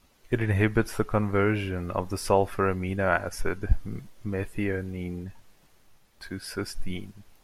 It inhibits the conversion of the sulfur amino acid methionine to cysteine.